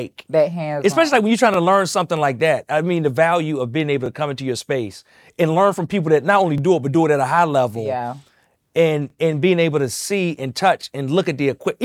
that hands. Especially like when you're trying to learn something like that. I mean, the value of being able to come into your space and learn from people that not only do it but do it at a high level. Yeah. And and being able to see and touch and look at the equipment,